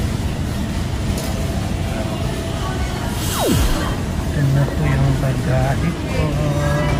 ito na po yung bagahe ko so